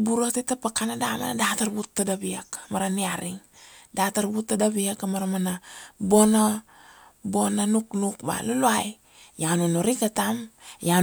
bura tai ta pakana damana da tar vut tadav ia ka ma ra niaring, dat tar vut tadav ia ka mara mana bona, bona nuknuk, ba Luluai iau nunur ika tam, iau